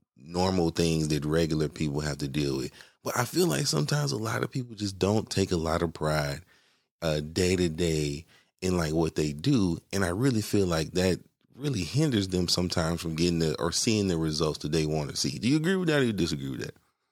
normal things that regular people have to deal with. But I feel like sometimes a lot of people just don't take a lot of pride uh, day to day in like what they do, and I really feel like that really hinders them sometimes from getting the or seeing the results that they want to see. Do you agree with that or you disagree with that?